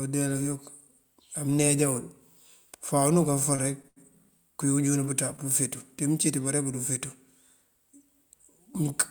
awundeela awunyok, amëneejan wul. Fáan anú kafá këwín ubí júund pëfeeţú, ţí mëëncíti bá ufeeţú. Uguk